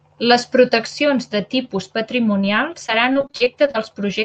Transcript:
Les proteccions de tipus patrimonial seran objecte dels